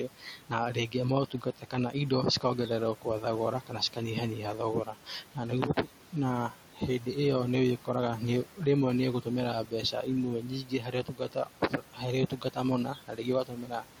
na rĩngĩ motungata kana indo cikaongererwo kwa thogora kana cikanyihanyiha thogora na hĩndĩ ĩo nĩ ũkoraga rĩmwe nĩ ũgũtũmĩra mbeca imwe nyingĩ harĩ ũtungata mũna, na rĩngĩ ũgatũmĩra